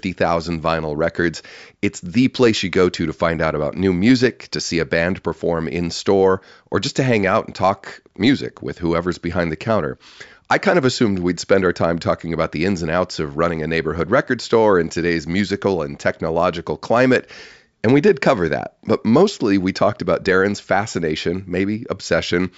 50,000 vinyl records. It's the place you go to to find out about new music, to see a band perform in store, or just to hang out and talk music with whoever's behind the counter. I kind of assumed we'd spend our time talking about the ins and outs of running a neighborhood record store in today's musical and technological climate. And we did cover that, but mostly we talked about Darren's fascination, maybe obsession,